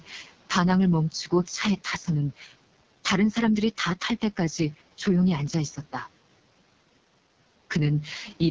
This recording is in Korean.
반항을 멈추고 차에 타서는 다른 사람들이 다 탈 때까지 조용히 앉아 있었다. 그는